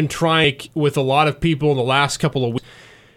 been trying make with a lot of people in the last couple of